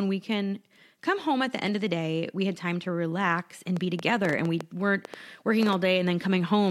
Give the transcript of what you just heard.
when we can come home at the end of the day, we had time to relax and be together and we weren't working all day and then coming home